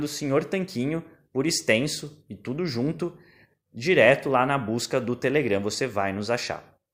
Senhor Tanquinho por extenso e tudo junto direto lá na busca do Telegram, você vai nos achar.